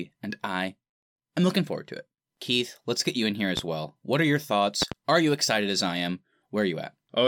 and I am looking forward to it. Keith, let's get you in here as well. What are your thoughts? Are you excited as I am? Where are you at? Oh